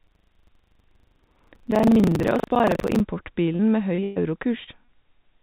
Det er mindre å spare på importbilen med høy eurokurs.